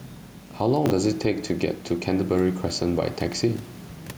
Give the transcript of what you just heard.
How Long Does IT Take to get to Canberra Crescent By Taxi